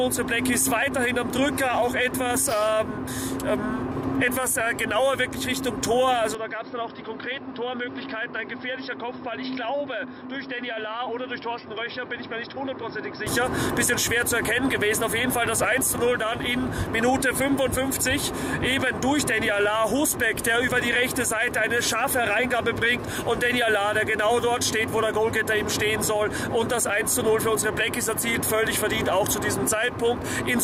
unsere Blackies weiterhin am Drücker, auch etwas. Ähm, ähm, etwas äh, genauer wirklich Richtung Tor. Also da gab es dann auch die konkreten Tormöglichkeiten. Ein gefährlicher Kopfball. Ich glaube, durch Danny Alar oder durch Thorsten Röcher bin ich mir nicht hundertprozentig sicher. Bisschen schwer zu erkennen gewesen. Auf jeden jeden Fall das 1 zu 0 dann in Minute 55 eben durch Danny Allah Husbeck, der über die rechte Seite eine scharfe Reingabe bringt und Danny Allah, der genau dort steht, wo der Goalgetter eben stehen soll und das 1 zu 0 für unsere Blackies erzielt, völlig verdient auch zu diesem Zeitpunkt. In